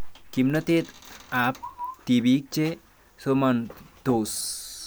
Kimnatet ab tipik che somansots